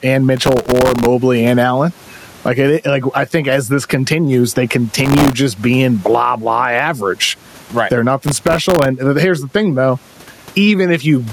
and Mitchell or Mobley and Allen. Like it, like I think as this continues, they continue just being blah blah average. Right. They're nothing special. And here's the thing though, even if you